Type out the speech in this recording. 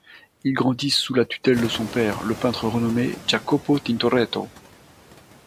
Il grandit sous la tutelle de son père, le peintre renommé Jacopo Tintoretto.